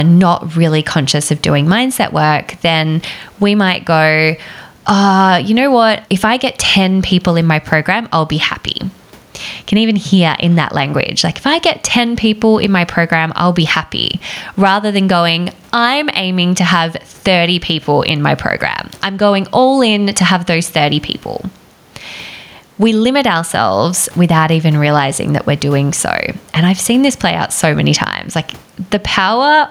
not really conscious of doing mindset work, then we might go, uh, you know what? If I get 10 people in my program, I'll be happy can even hear in that language. Like, if I get 10 people in my program, I'll be happy, rather than going, I'm aiming to have 30 people in my program. I'm going all in to have those 30 people. We limit ourselves without even realizing that we're doing so. And I've seen this play out so many times. Like, the power